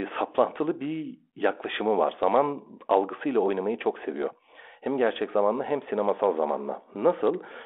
saplantılı bir yaklaşımı var. Zaman algısıyla oynamayı çok seviyor. Hem gerçek zamanla hem sinemasal zamanla. Nasıl?